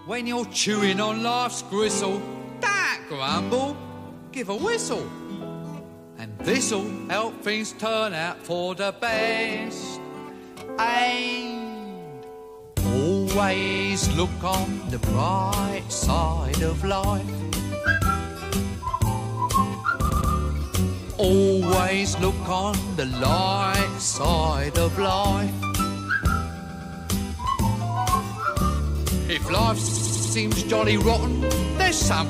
When you're chewing on life's gristle, that grumble, give a whistle. And this'll help things turn out for the best. And always look on the bright side of life. Always look on the light side of life. If life seems jolly rotten, there's something